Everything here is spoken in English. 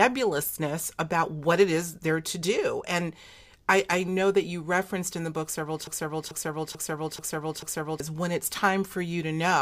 nebulousness about what it is they're to do. And I, I, know that you referenced in the book several is when it's time for you to know